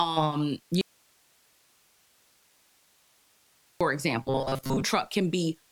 um, you for example, a food truck can be